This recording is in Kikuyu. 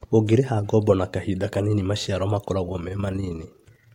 ũngĩrĩha ngoombo na kahinda kanini maciaro makoragwo me manini